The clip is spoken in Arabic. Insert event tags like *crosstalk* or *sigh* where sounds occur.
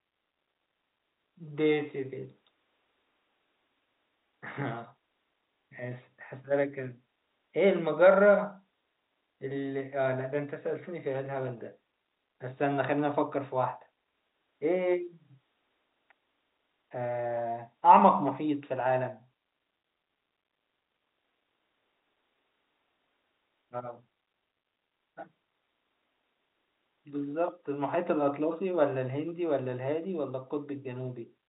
ديسيبل *laughs* ماشي هسألك أنا. إيه المجرة اللي آه لا ده أنت سألتني في إيه الهبل ده استنى خلينا نفكر في واحدة ايه آه اعمق محيط في العالم آه. بالظبط المحيط الاطلسي ولا الهندي ولا الهادي ولا القطب الجنوبي